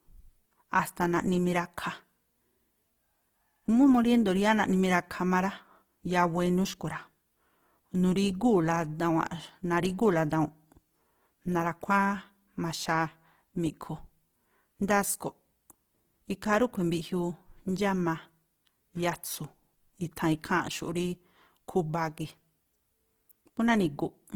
a̱sta̱ naꞌni mirakha. Mú mu ríándo̱ rí yáá naꞌni miratha má rá, yáá buénú xkui rá. Nu̱rígúu̱la na̱rígúu̱la dawu̱nꞌ, na̱ra̱khuáá ma̱xaa mi̱ꞌkhu, ndasko̱ꞌ. Ikhaa rúꞌkhui̱ mbiꞌjiuu "ndxáma yatsu̱" i̱tha̱an ikháa̱nꞌxu̱ꞌ rí khúba̱a khúba̱a gii̱. Phú nani̱gu̱ꞌ